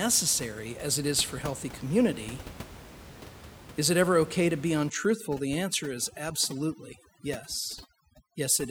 necessary as it is for healthy community, is it ever okay to be untruthful? The answer is absolutely yes. Yes, it